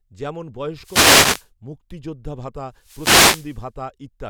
যেমন বয়ষ্ক ভাতা, মুক্তিযোদ্ধা ভাতা, প্রতিবন্ধী ভাতা ইত্যাদি